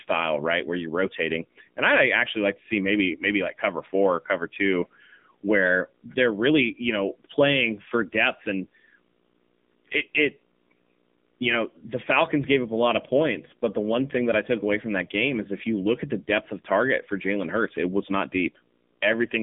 style, right? Where you're rotating. And I'd actually like to see maybe, maybe like cover four or cover two, where they're really, you know, playing for depth. And it, it, you know, the Falcons gave up a lot of points, but the one thing that I took away from that game is if you look at the depth of target for Jalen Hurts, it was not deep. Everything